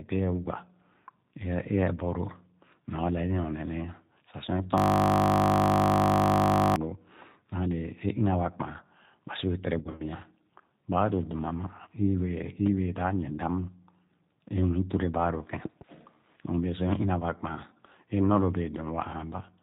pya ye wuga, éé é’a bɔlōō nɔ alɛ é nyorne nee sah sor é tɔɔn lóó. Naale é ina wa kpāān ba su’e tere bu mia. Baa lō dum amà, i wéé, i wéé dāb neh dam é nwii tere baa ló kēn, nɔ bēē sor é ina wa kpāān é nɔ lō dum wa āan ba.